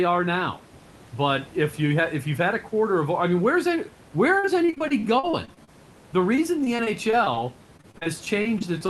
are now. But if you ha- if you've had a quarter of, I mean, where's any- where is anybody going? The reason the NHL has changed its